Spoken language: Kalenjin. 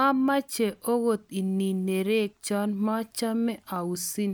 mameche akot inerekcho machame ausin